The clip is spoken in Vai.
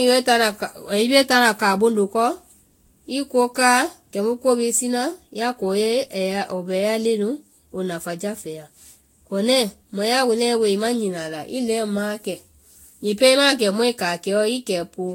i bee tana kaabondo kɔ, i ko káa kɛmu ko bhii sina ya kɔyae ɛ ya leŋɛ nu ɛi nafajaa fɛɛ a lɔ, konɛ mɔ ya leŋɛ woe i ma nyina a la, i leŋɛ maãkɛ, hiŋi pɛɛ i ma a kɛ mɔĩ káakɛɛ lɔ i ya kɛ poo